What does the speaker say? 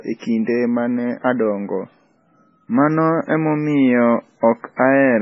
e kinde mane adongo. Mano emomiyo ok ahere.